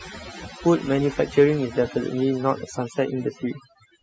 food manufacturing is definitely not a sunset industry